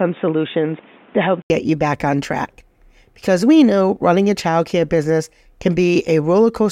Some Solutions to Help Get You Back on Track. Because we know running a child care business can be a roller coaster